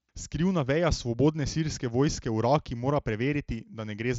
Skrivna veja Svobodne sirske vojske v Raki mora preveriti, da ne gre